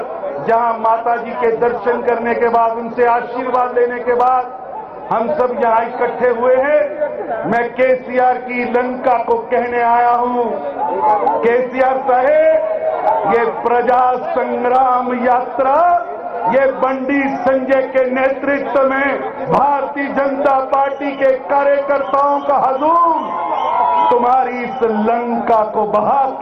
जहां माता जी के दर्शन करने के बाद उनसे आशीर्वाद लेने के बाद हम सब यहाँ इकट्ठे हुए हैं मैं केसीआर की लंका को कहने आया हूँ केसीआर साहेब ये प्रजा संग्राम यात्रा ये बंडी संजय के नेतृत्व में भारतीय जनता पार्टी के कार्यकर्ताओं का हजूम तुम्हारी इस लंका को बहा